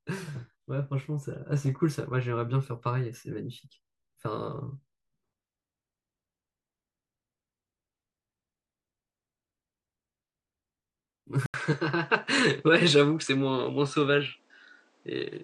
Ouais, franchement, ça... ah, c'est cool ça. Moi, j'aimerais bien faire pareil, c'est magnifique. Enfin, ouais, j'avoue que c'est moins, moins sauvage. Et